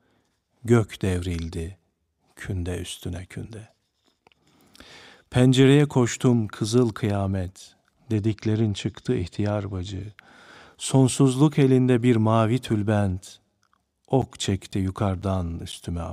gök devrildi künde üstüne künde. Pencereye koştum kızıl kıyamet, dediklerin çıktı ihtiyar bacı. Sonsuzluk elinde bir mavi tülbent, ok çekti yukarıdan üstüme